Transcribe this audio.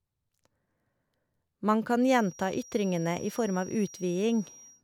Man kan gjenta ytringene i form av utviding.